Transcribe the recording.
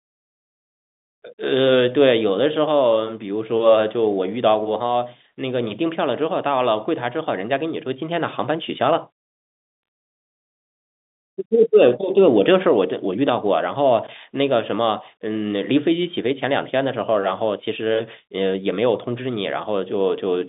呃，对，有的时候，比如说，就我遇到过哈，那个你订票了之后，到了柜台之后，人家跟你说今天的航班取消了，对对对，我这个事儿我这我遇到过，然后那个什么，嗯，离飞机起飞前两天的时候，然后其实呃也没有通知你，然后就就